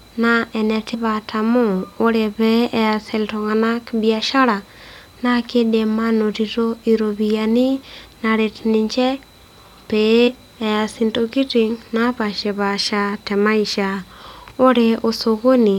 naa enetipat amu ore pee eyas iltung'anak biashara naa kidim anotito iropiyiani naret ninche pee eyas intokiting napashipasha te maisha ore osokoni